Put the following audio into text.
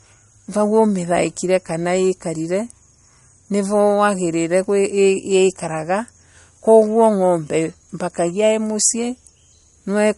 vau umethaikire kana ikarire nivo wagirire kaa nivo ikaraga koguo ngombe mpakagia i musii nwa